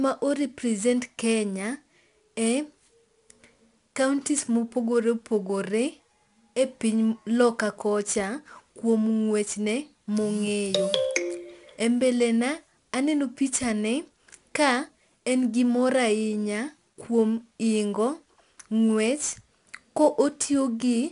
ma o represent Kenya e kaontis mopogore opogore e piny loka kocha, kuom ng'wech ne mong'eyo . E mbele na aneno pichane ka en gi mor ahinya kuom hingo ng'wech kotiyo gi